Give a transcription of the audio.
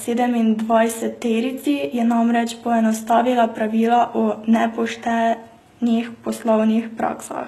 sedemindvajseterici je namreč poenostavila pravila o nepoštenih poslovnih praksah.